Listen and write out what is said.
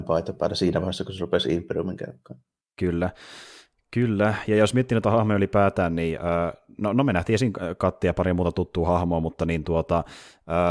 paita päällä siinä vaiheessa, kun se rupesi Imperiumin käykään. Kyllä. Kyllä, ja jos miettii noita hahmoja ylipäätään, niin äh, no, no me nähtiin esiin Kattia ja pari muuta tuttua hahmoa, mutta niin tuota, äh,